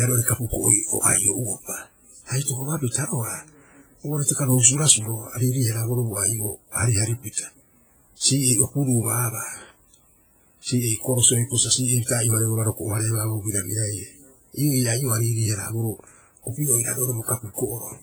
oo'ore kapuko'oi o ai'o'uopa. Ha itokopapita roga'a oo'ore hitaka rohusu rasuro ariirii- haraboroo bo ai'o'oo hariharipita. Sii'ei opuruu baabaa, sii'ei koroso hioko'i sa sii'eipita ai'ohareeuba roko'ohareeu babaa bo birabiraire. Ii'oo ii ai'oroo a riirii- haraaboroo opii'a oiraarei oo'ore bo kapuko'oro